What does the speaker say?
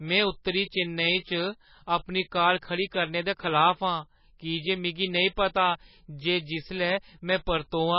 में उत्तरी चेन्नई च अपनी कार खड़ी करने दे खलाफ आं की जे मिगी नेईं पता जे जिसलै में परतोआं